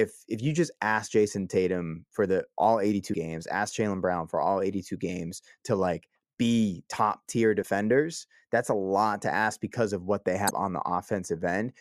if if you just ask Jayson Tatum for the all 82 games, ask Jaylen Brown for all 82 games to like be top tier defenders, that's a lot to ask because of what they have on the offensive end.